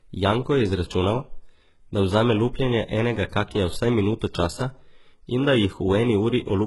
Janko je izračunal, da vzame lupljenje enega kakija vsaj minuto časa in da jih v eni uri